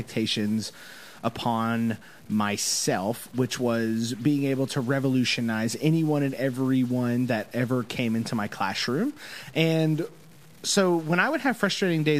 expectations upon myself, which was being able to revolutionize anyone and everyone that ever came into my classroom. And so when I would have frustrating days